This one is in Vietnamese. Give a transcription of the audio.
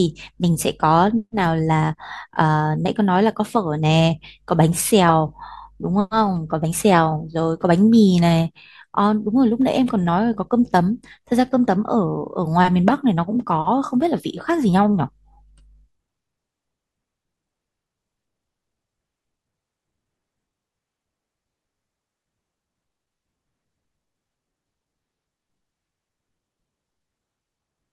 thì mình sẽ có nào là ờ, nãy có nói là có phở nè, có bánh xèo đúng không? Có bánh xèo rồi có bánh mì này. Ờ, đúng rồi lúc nãy em còn nói là có cơm tấm. Thật ra cơm tấm ở ở ngoài miền Bắc này nó cũng có, không biết là vị khác gì nhau nhỉ?